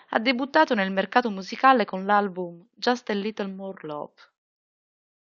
Ha debuttato nel mercato musicale con l'album "Just a Little More Love".